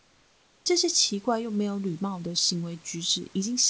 这些奇怪又没有礼貌的行为举止已经